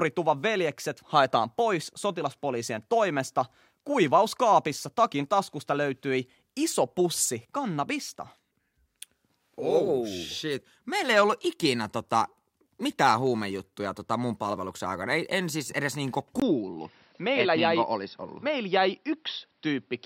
naapurituvan veljekset haetaan pois sotilaspoliisien toimesta, kuivauskaapissa takin taskusta löytyi iso pussi kannabista. Oh, oh shit. Meillä ei ollut ikinä tota mitään huumejuttuja tota mun palveluksen aikana. Ei, en siis edes niinku kuullut, meillä jäi, niinku olisi ollut. Meillä jäi yksi tyyppi